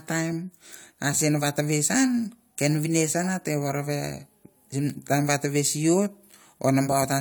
taim. Asin vatra veis an, ken vinets an ati vor ke, sim taem vata veis an, or